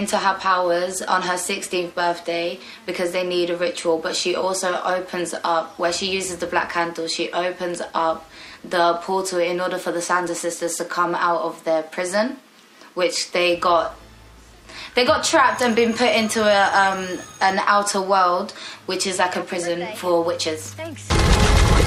into her powers on her 16th birthday because they need a ritual, but she also opens up, where she uses the black candle, she opens up the portal in order for the Sander sisters to come out of their prison, which they got they got trapped and been put into a, um, an outer world, which is like a prison for witches. Thanks. hey, uh,